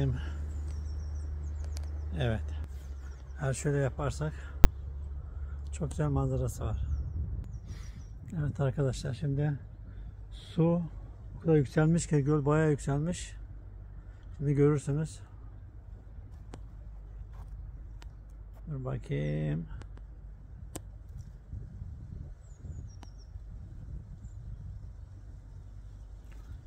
Evet. Her şöyle yaparsak çok güzel manzarası var. Evet arkadaşlar şimdi su o kadar yükselmiş ki göl bayağı yükselmiş. Şimdi görürsünüz. Dur bakayım.